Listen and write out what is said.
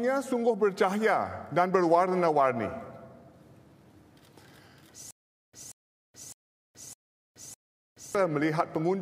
sungguh bercahaya dan berwarna-warni. melihat pengunjung